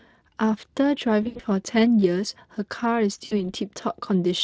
after driving for ten years her car is still tiptop condition